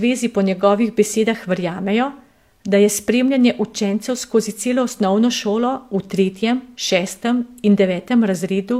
zvezi po njegovih besedah verjamejo, da je spremljanje učencev skozi celo osnovno šolo v tretjem, šestem in devetem razredu